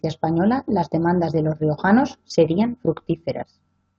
española las demandas de los riojanos serían fructíferas.